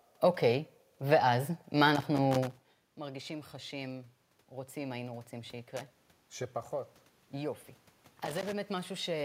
אוקיי, ואז מה אנחנו מרגישים, חשים, רוצים, היינו רוצים שיקרה? שפחות. יופי. אז זה באמת משהו